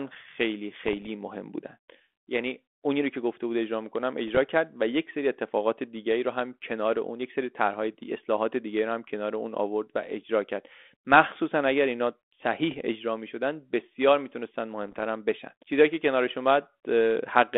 خیلی خیلی مهم بودن یعنی اونی رو که گفته بود اجرا میکنم اجرا کرد و یک سری اتفاقات دیگری رو هم کنار اون یک سری طرحهای دی... اصلاحات دیگری رو هم کنار اون آورد و اجرا کرد مخصوصا اگر اینا صحیح اجرا میشدن بسیار میتونستن مهمتر هم بشن چیزایی که کنارش اومد حق